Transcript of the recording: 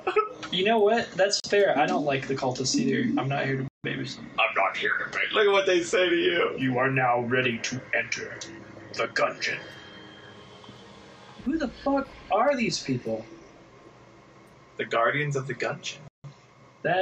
you know what? That's fair. I don't like the cultists either. I'm not here to babysit. I'm not here to babysit. Look at what they say to you. You are now ready to enter the Gungeon. Who the fuck are these people? The Guardians of the Gun That